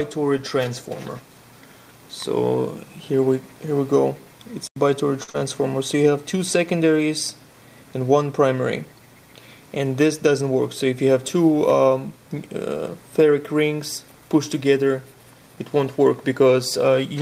bi-toroid transformer. So here we here we go. It's a bi-toroid transformer. So you have two secondaries and one primary. And this doesn't work. So if you have two um, uh, ferric rings pushed together, it won't work because uh, you,